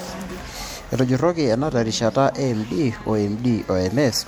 Etujurruoki ena terishata e M o MD o MS